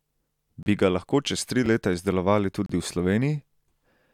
Bi ga lahko čez tri leta izdelovali tudi v Sloveniji?